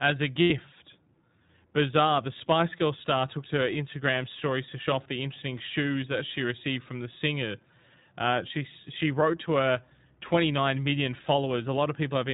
as a gift. Bizarre. The Spice Girl star took to her Instagram stories to show off the interesting shoes that she received from the singer. Uh, she, she wrote to her 29 million followers, a lot of people have been